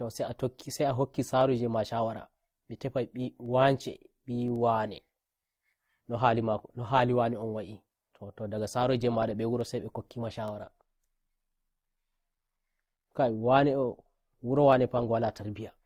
to sai a tokki sai a hokki saroje emma shawarami tefai mbi wance mbi waneno hali mako no hali wane on wa'ito toh daga saroje en mada mbe wursai mbe hokkima shawarakai wane o wuro wane fa mgo wala tarbiyyata